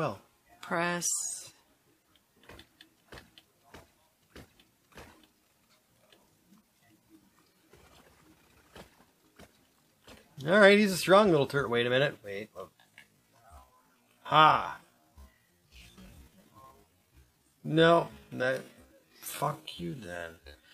well. Press. Alright, he's a strong little turret. Wait a minute. Wait. Look. Oh. Ha! Nope, that. Fuck you then.